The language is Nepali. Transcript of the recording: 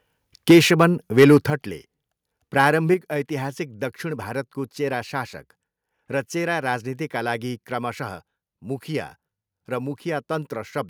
केशवन वेलुथटले प्रारम्भिक ऐतिहासिक दक्षिण भारतको चेरा शासक र चेरा राजनितिका लागि क्रमशः 'मुखिया' र 'मुखियातन्त्र' शब्द